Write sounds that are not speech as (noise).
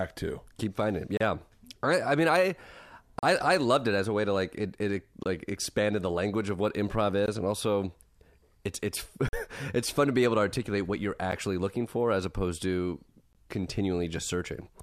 back to keep finding it yeah all right i mean i i, I loved it as a way to like it, it like expanded the language of what improv is and also it's it's (laughs) it's fun to be able to articulate what you're actually looking for as opposed to continually just searching